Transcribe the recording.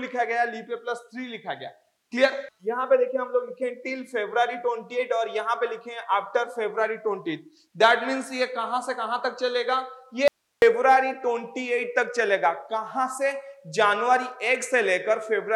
लिखा गया है प्लस थ्री लिखा गया है क्लियर यहाँ पे देखिए हम लोग लिखे टिल फेब्रवरी एट और यहाँ पे लिखे after February twenty that means ये कहां से कहां तक चलेगा ये फेब्रवरी 28 तक चलेगा कहां से जनवरी 1 से लेकर फेब्रवरी